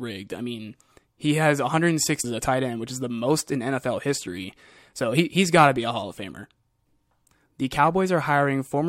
rigged. I mean, he has 116 as a tight end, which is the most in NFL history. So he, he's got to be a Hall of Famer. The Cowboys are hiring former